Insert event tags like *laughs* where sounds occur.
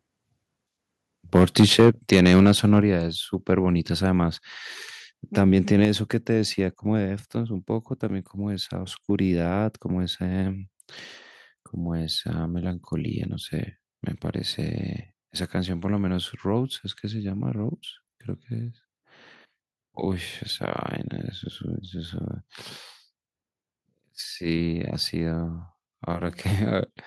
Portishead tiene unas sonoridades súper bonitas además. También tiene eso que te decía como de Deftones un poco, también como esa oscuridad, como ese, como esa melancolía, no sé, me parece esa canción por lo menos Rose, es que se llama Rose, creo que es. Uy, esa vaina, eso, es un- eso, es un- sí, ha sido, ahora que, *laughs*